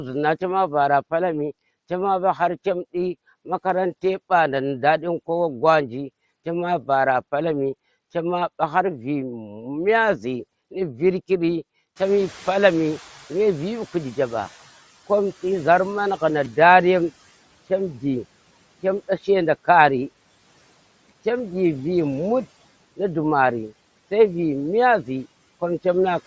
wuzindi nangchema bara palami makarante mba da nu dadin kowa gwanji chem bara palami chema mba har vi myiasi nu virki chem yi palami me vi mbu kuji jeba kom ti zarman ghuna darem chem ji chem ni shendakari chem ji vi mut ni dumari sai vi myasi kom chem na